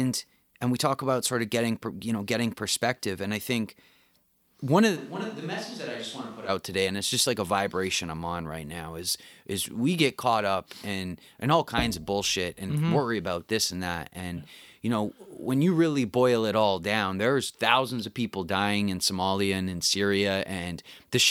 and and we talk about sort of getting you know getting perspective and I think one of the, one of the message that I just want to put out today, and it's just like a vibration I'm on right now, is is we get caught up in in all kinds of bullshit and mm-hmm. worry about this and that, and you know when you really boil it all down, there's thousands of people dying in Somalia and in Syria, and the